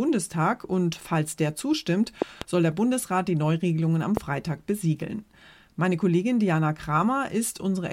Bundestag und falls der zustimmt, soll der Bundesrat die Neuregelungen am Freitag besiegeln. Meine Kollegin Diana Kramer ist unsere